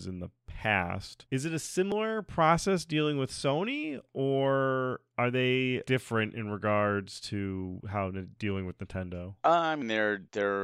in the past. Is it a similar process dealing with Sony, or are they different in regards to how to dealing with Nintendo? Uh, I mean, they're they're